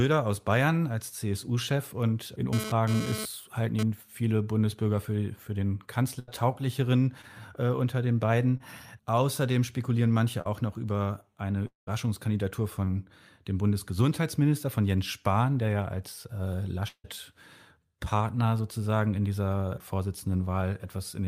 Söder aus Bayern als CSU-Chef und in Umfragen ist, halten ihn viele Bundesbürger für, für den Kanzlertauglicheren äh, unter den beiden. Außerdem spekulieren manche auch noch über eine Überraschungskandidatur von dem Bundesgesundheitsminister, von Jens Spahn, der ja als äh, Laschet Partner sozusagen in dieser Vorsitzendenwahl etwas in den